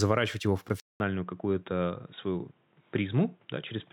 заворачивать его в профессиональную какую-то свою призму, да, через